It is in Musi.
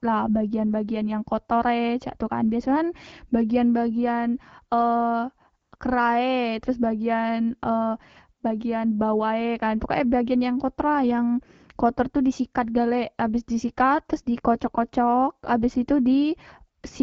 bagian bagian yang kotor e cak tu kan biaso kan bagian bagian e kera e teros bagian e bagian bawahe kan pokoke bagian yang kotor la yang kotor tu disikat galek abes disikat teros di kocok kocok abes itu di sik